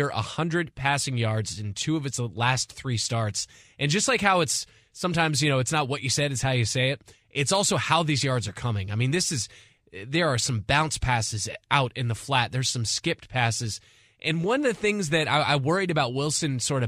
100 passing yards in two of its last three starts. And just like how it's sometimes, you know, it's not what you said, it's how you say it, it's also how these yards are coming. I mean, this is, there are some bounce passes out in the flat, there's some skipped passes. And one of the things that I, I worried about Wilson sort